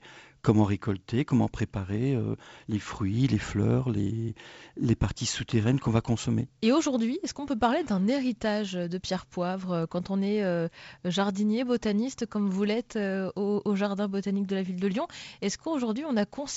comment récolter, comment préparer euh, les fruits, les fleurs, les, parties souterraines qu'on va consommer. Et aujourd'hui, est-ce qu'on peut parler d'un héritage de Pierre Poivre euh, quand on est euh, jardinier, botaniste, comme vous l'êtes au, Jardin botanique de la ville de Lyon Est-ce qu'aujourd'hui, on a conservé